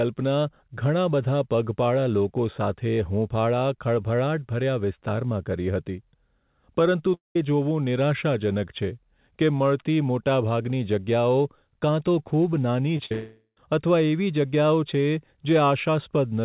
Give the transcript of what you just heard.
કલ્પના ઘણા બધા પગપાળા લોકો સાથે હુંફાળા, ખળભળાટભર્યા વિસ્તારમાં કરી હતી, પરંતુ જોવું નિરાશાજનક છે કે મળતી મોટાભાગની જગ્યાઓ કાં તો ખૂબ નાની છે અથવા એવી જગ્યાઓ છે જે આશાસ્પદ